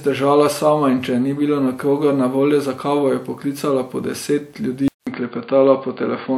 zdržala sama in če ni bilo nikogar na voljo za kavo, je poklicala po deset ljudi in klepetala po telefonu.